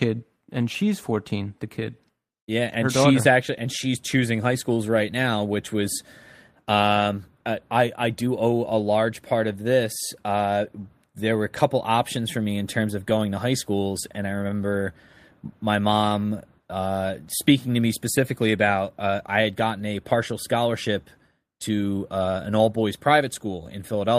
kid and she's 14, the kid. Yeah, and she's actually and she's choosing high schools right now, which was um uh, I I do owe a large part of this uh there were a couple options for me in terms of going to high schools and I remember my mom uh, speaking to me specifically about uh, I had gotten a partial scholarship to uh, an all boys private school in Philadelphia,